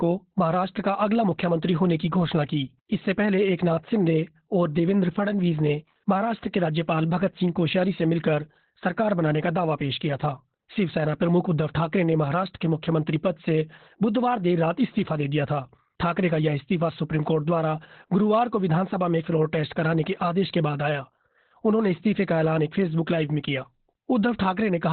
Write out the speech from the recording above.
को महाराष्ट्र का अगला मुख्यमंत्री होने की घोषणा की इससे पहले एकनाथ सिंधे और देवेंद्र फडणवीस ने महाराष्ट्र के राज्यपाल भगत सिंह कोश्यारी से मिलकर सरकार बनाने का दावा पेश किया था शिवसेना प्रमुख उद्धव ठाकरे ने महाराष्ट्र के मुख्यमंत्री पद से बुधवार देर रात इस्तीफा दे दिया था ठाकरे का यह इस्तीफा सुप्रीम कोर्ट द्वारा गुरुवार को विधानसभा में फ्लोर टेस्ट कराने के आदेश के बाद आया उन्होंने इस्तीफे का ऐलान एक फेसबुक लाइव में किया उद्धव ठाकरे ने